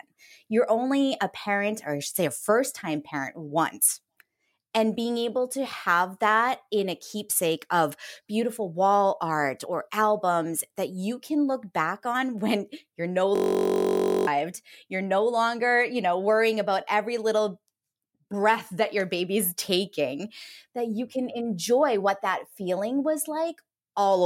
You're only a parent or say a first time parent once, and being able to have that in a keepsake of beautiful wall art or albums that you can look back on when you're no deprived, you're no longer, you know, worrying about every little breath that your baby's taking, that you can enjoy what that feeling was like all